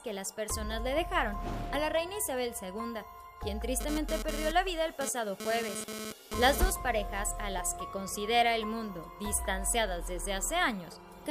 que las personas le dejaron a la reina Isabel II, quien tristemente perdió la vida el pasado jueves. Las dos parejas, a las que considera el mundo distanciadas desde hace años,